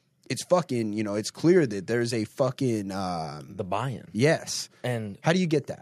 it's fucking, you know, it's clear that there's a fucking um, the buy-in. Yes. And how do you get that?